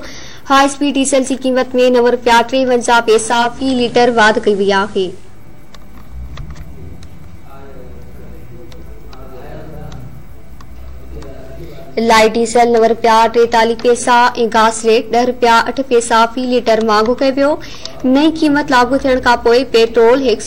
speed diesel की कीमत में नव रुपया टेवंजा पैसा फी लीटर वाद कई वही है लाइ डीज़ल नव रुपया टेताली पैसा ऐं घास रेट दह रुपया अठ पैसा फ़ी लीटर महंगो कर नई क़ीमत लागू थियण का पेट्रोल एक